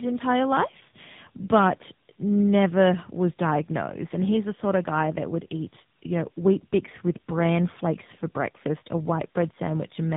entire life, but never was diagnosed. And he's the sort of guy that would eat, you know, Weet-Bix with bran flakes for breakfast, a white bread sandwich, and